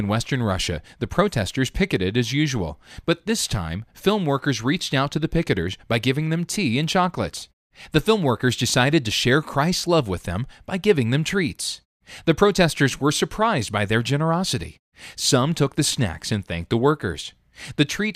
in Western Russia, the protesters picketed as usual. But this time, film workers reached out to the picketers by giving them tea and chocolates. The film workers decided to share Christ's love with them by giving them treats. The protesters were surprised by their generosity. Some took the snacks and thanked the workers. The treats